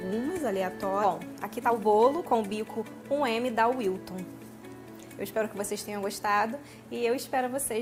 algumas aleatórias. Bom, aqui tá o bolo com o bico 1M da Wilton. Eu espero que vocês tenham gostado e eu espero vocês